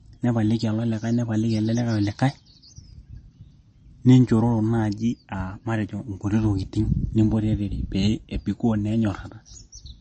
nipaliki ele olikae nipalili olikae olikae ninchororo naaji aa nkuti tokitin nimpotorere pee ebikoo naa enyorata